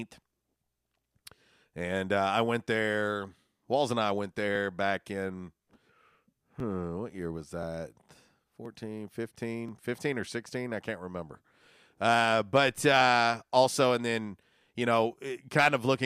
And uh, I went there Walls and I went there back in, hmm, what year was that? 14, 15, 15 or 16? I can't remember. Uh, but uh, also, and then, you know, it, kind of looking